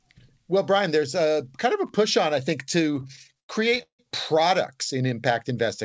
Well, Brian, there's a kind of a push on, I think, to create products in impact investing.